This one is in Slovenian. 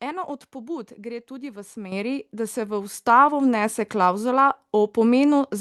Ena od pobud gre tudi v smeri, da se v ustavo vnese klavzula o pomenu